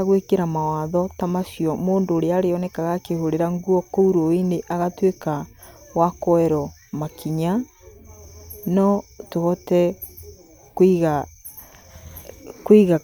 gũĩkĩra mawatho tamacio mũndũ ũrĩa arĩonekanaga akĩhũrĩra nguo kũu rũĩ-inĩ agatuĩka wakwoerwo makinya notũhote kũiga